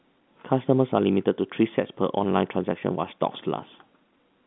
customers are limited to three sets per online transaction while stocks last